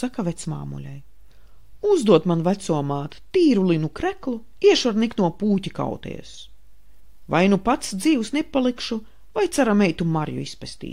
saka vecmāmuļai. Uzdot man vecomāt tīru linu kreklu, iešu ar nikno pūķi kauties. Vai nu pats dzīvs nepalikšu, vai ceram meitu Mariju izpestīšu.